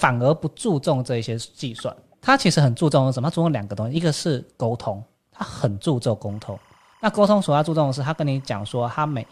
反而不注重这些计算，他其实很注重什么？注重两个东西，一个是沟通，他很注重沟通。那沟通主要注重的是，他跟你讲说，他每